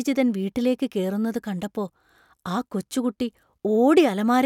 അപരിചിതൻ വീട്ടിലേക്ക് കേറുന്നത് കണ്ടപ്പോ ആ കൊച്ചുകുട്ടി ഓടി അലമാരയിൽ